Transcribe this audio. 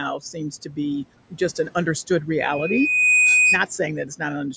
seems to be just an understood reality uh, not saying that it's not an understood